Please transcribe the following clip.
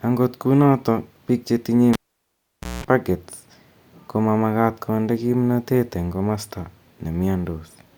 Angot kunotok biik chetinye pagets koma magaat konde kimnateet eng komaste nemnyondos.